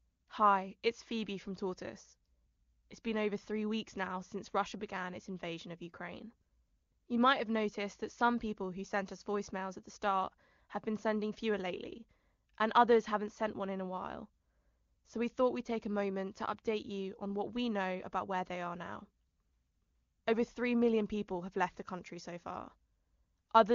Hi, it's Phoebe from Tortoise. It's been over three weeks now since Russia began its invasion of Ukraine. You might have noticed that some people who sent us voicemails at the start have been sending fewer lately, and others haven't sent one in a while. So we thought we'd take a moment to update you on what we know about where they are now. Over 3 million people have left the country so far. Others